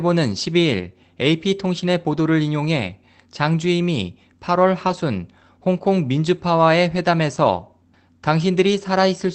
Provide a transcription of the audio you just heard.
12일 AP통신의 보도를 인용해 장주임이 8월 하순 홍콩 민주파와의 회담에서 당신들이 살아있을